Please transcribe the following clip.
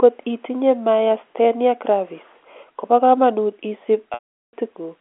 angot itinyei myasthenia gravis, kobo kamanut isib arorutikguk